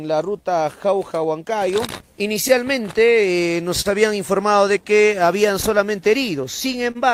la ruta Jauja-Huancayo. Inicialmente eh, nos habían informado de que habían solamente heridos. Sin embargo,